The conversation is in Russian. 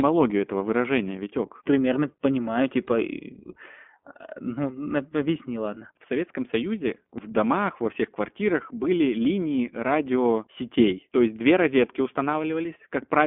этимологию этого выражения, Витек? Примерно понимаю, типа, ну, объясни, ладно. В Советском Союзе в домах, во всех квартирах были линии радиосетей. То есть две розетки устанавливались. Как правило,